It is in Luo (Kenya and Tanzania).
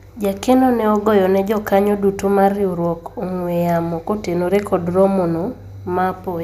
jakeno ne ogoyone jokanyo duto mar riwruok ong'we yamo kotenore kod romo no ma apoya